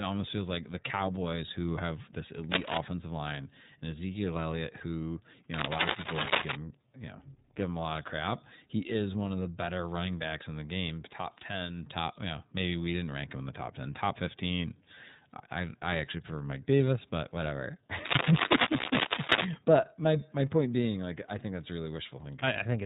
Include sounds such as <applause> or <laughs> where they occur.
almost feels like the Cowboys, who have this elite offensive line, and Ezekiel Elliott, who you know a lot of people like to give him, you know, give him a lot of crap. He is one of the better running backs in the game, top ten, top. You know, maybe we didn't rank him in the top ten, top fifteen. I I actually prefer Mike Davis, but whatever. <laughs> but my my point being, like, I think that's really wishful thinking. I, I think it